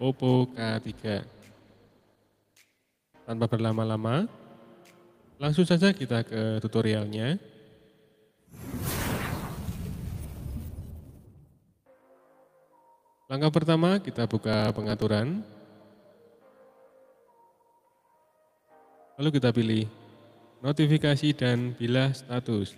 Oppo K3. Tanpa berlama-lama, langsung saja kita ke tutorialnya. Langkah pertama kita buka pengaturan. Lalu kita pilih notifikasi dan bila status.